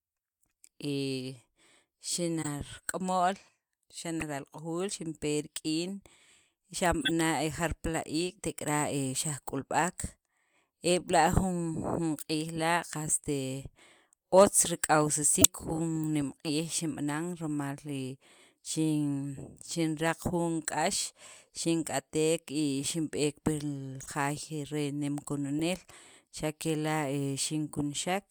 he xinark'amo'l, xinarelq'ojul xinpe rik'in xanb'ana' jarpala' iik' tek'ara' e xajk'ulb'ek eb'la' jun jun q'iij la', qast he otz rak'awsisiik jun nemq'iij xinb'anan rimal he xin xinraq jun k'ax, xink'atek y xinb'eek pil jaay nem kununeel xa' kela' xinkunxek,